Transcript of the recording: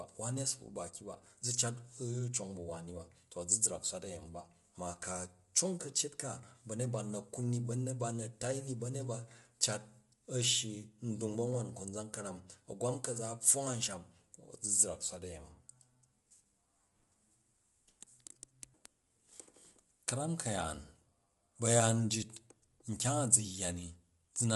ba, wani asiku ba ki ba. Zi cat n cong ba wani ba to azikrak swat ayemi ba. Ma ku̱ a̱ cong ka̱cyet ka ba̱nyet ba n na kiu ni, banget ba n na̱ tai ni, ba̱nyet ba cat a̱ shiyi dung ba nwan kozam karam, awan kaza a̱ pfong ansham, azizrak swat giyeni ka̱ram ka̱yaan baipan njit nkyang a zi yya ni, yi na